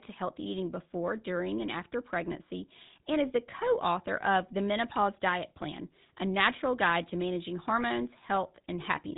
to Healthy Eating Before, During, and After Pregnancy, and is the co author of The Menopause Diet Plan A Natural Guide to Managing Hormones, Health, and Happiness.